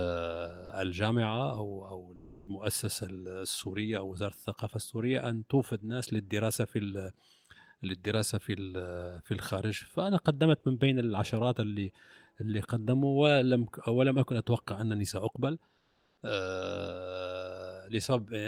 آه، الجامعة أو أو المؤسسة السورية أو وزارة الثقافة السورية أن توفد ناس للدراسة في للدراسة في في الخارج فأنا قدمت من بين العشرات اللي اللي قدموا ولم ولم أكن أتوقع أنني سأقبل لسبب